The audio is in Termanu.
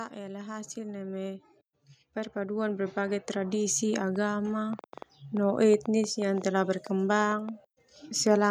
ah hasil neme perpaduan berbagai tradisi, agama no etnis yang telah berkembang selama